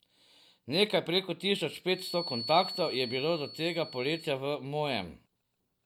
Nekaj preko tisoč petsto kontaktov je bilo do tega poletja v mojem.